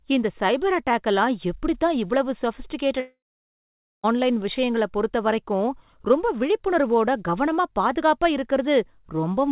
இந்த cyber attack எல்லாம் எப்புடி தான் இவ்வளவு சோஃபிஸ்டிகேட்டடா ஆன்லைன் விஷயங்கள பொருத்தவரைக்கும் ரொம்ப விழிப்புணர்வோட, கவனமா பாதுகாப்பா இருக்கறது ரொம்ப